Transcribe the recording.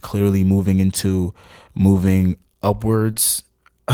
clearly moving into moving upwards